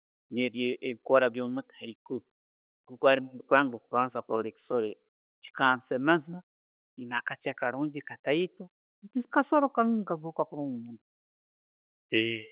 Nukwo gwabaire ogwo kubanza kurora ekisoro ekye, chikansemeza, kasoro karungi kazooka kurungi.